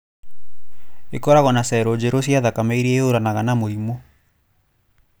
Ĩkoragwo na cello njerũ cia thakame iria ĩhũranaga na mũrimũ.